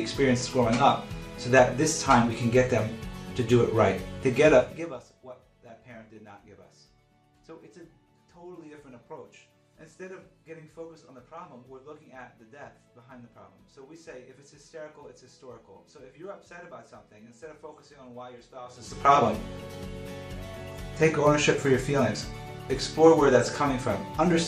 experienced growing up so that this time we can get them to do it right, to get a, give us what that parent did not give us. So it's a totally different approach. Instead of getting focused on the problem, we're looking at the depth behind the problem. So we say, if it's hysterical, it's historical. So if you're upset about something, instead of focusing on why your spouse is the problem, take ownership for your feelings. Explore where that's coming from.